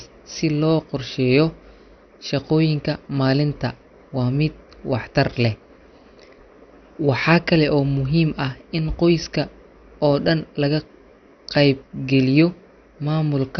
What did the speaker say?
si loo qorsheeyo shaqooyinka maalinta waa mid waxtar leh. Waxaa kale oo muhiim ah in qoyska oo dhan laga qayb geliyo maamulka